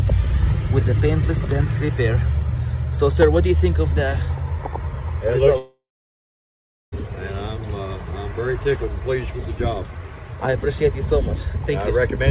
with the paintless dent repair. So sir, what do you think of the It results? and I'm, uh, I'm very tickled and pleased with the job. I appreciate you so much. Thank I you. I recommend